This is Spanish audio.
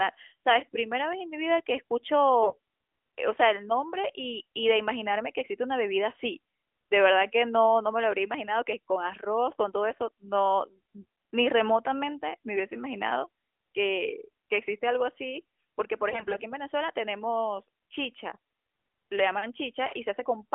¿Sabes? Primera vez en mi vida que escucho o sea, el nombre y, y de imaginarme que existe una bebida así. De verdad que no, no me lo habría imaginado que con arroz, con todo eso, no, ni remotamente me hubiese imaginado que, que existe algo así. Porque, por ejemplo, aquí en Venezuela tenemos chicha, le llaman chicha y se hace con